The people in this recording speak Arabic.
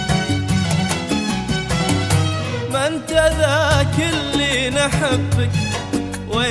ذاك اللي نحبك وين